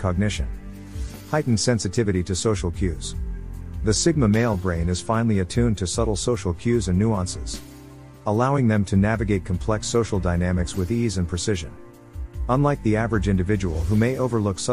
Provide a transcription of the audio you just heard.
cognition. Heightened sensitivity to social cues. The Sigma male brain is finely attuned to subtle social cues and nuances, allowing them to navigate complex social dynamics with ease and precision. Unlike the average individual who may overlook